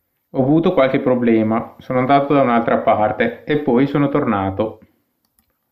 Ho avuto qualche problema, sono andato da un'altra parte, e poi sono tornato.